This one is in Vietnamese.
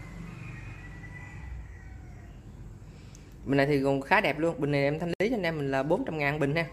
bình này thì còn khá đẹp luôn bình này em thanh lý cho anh em mình là 400 ngàn bình ha